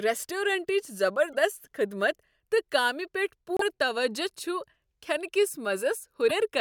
رؠسٹرونٹٕچ زبردست خدمت تہٕ کامِہ پیٹھ پورٕ توجہ چھ کھینہٕ کِس مزس اہُریر